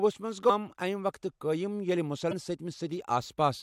شعبس منٛز اسلام امہِ وقتہٕ قٲئم ییلہِ مسلمان سٔتمہِ صدی آس پاس